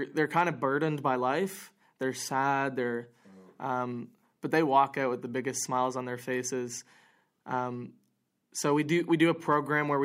they're kind of burdened by life. They're sad. They're oh. um, but they walk out with the biggest smiles on their faces. Um, so we do we do a program where we